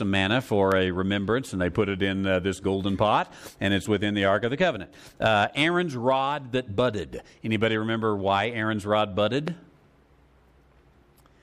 some manna for a remembrance and they put it in uh, this golden pot, and it's within the Ark of the Covenant. Uh, Aaron's rod that budded. Anybody remember why Aaron's rod budded?